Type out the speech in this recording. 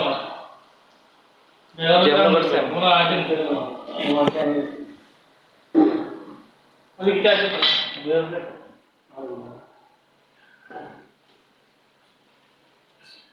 যেমন করছে ওই কি আছে